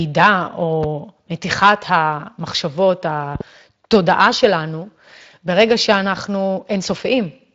מידע או מתיחת המחשבות, התודעה שלנו, ברגע שאנחנו אינסופיים. Okay.